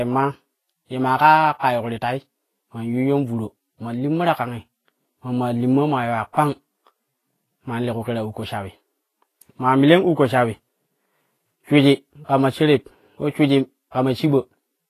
temma ye maa ka kayuk ti tai man yuyyan vuro man limma ta kangi man maa limma maa yuwa kpang man li ku kira ukko shawi. Maa mila ukko shawi shwiji kama shereb, shuijim kama shiba